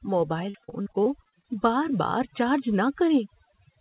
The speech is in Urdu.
موبائل فون کو بار بار چارج نہ کریں